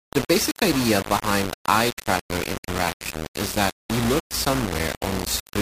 The basic idea behind eye tracker interaction is that you look somewhere on the screen.